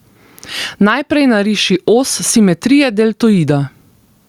Najprej nariši os simetrije deltoida.